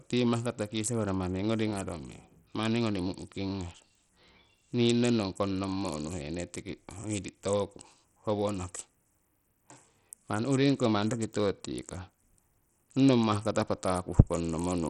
tii maahgata kisakaro mani ti ongigaro meng manni ngonii muuhking gnaro nino ning konomo unnuhene tiki ongi howonokii manni urigniko manni tiwo tikah ong nong mahkata patakuh konnomo